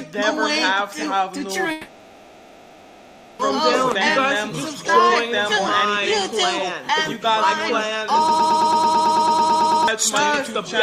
a way to, to, to guys plans is Tribes. My YouTube